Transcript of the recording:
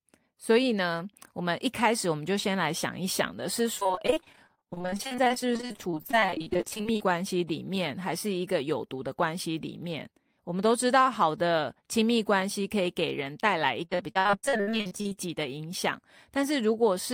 所以呢，我们一开始我们就先来想一想的是说，哎。我们现在是不是处在一个亲密关系里面，还是一个有毒的关系里面？我们都知道，好的亲密关系可以给人带来一个比较正面、积极的影响。但是，如果是